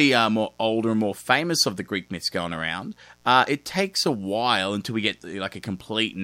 the uh, more older and more famous of the Greek myths going around. Uh, it takes a while until we get uh, like a complete